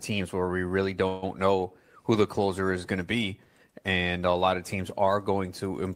teams where we really don't know who the closer is going to be. And a lot of teams are going to